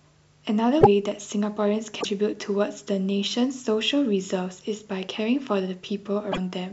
another way that Singaporeans can contribute towards the nation's social reserves is by caring for the people around them